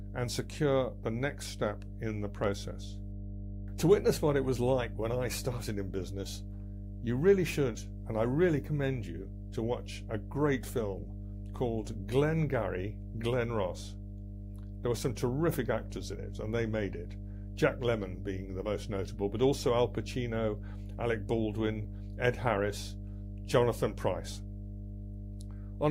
and secure the next step in the process. To witness what it was like when I started in business, you really should, and I really commend you, to watch a great film called Glengarry Glen Ross. There were some terrific actors in it, and they made it. Jack Lemmon being the most notable, but also Al Pacino, Alec Baldwin, Ed Harris, Jonathan Pryce. On